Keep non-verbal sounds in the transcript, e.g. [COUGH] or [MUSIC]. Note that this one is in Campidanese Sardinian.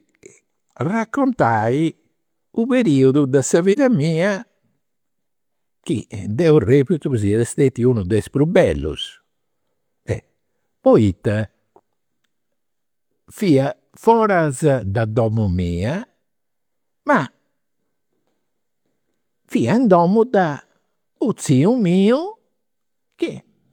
[HESITATION] raccontai u' periudu de sa vida mia chi deu reputu sia stetiu unu de is prus bellus. Poita fia foras de domu mia, ma fia in domu de u' ziu miu chi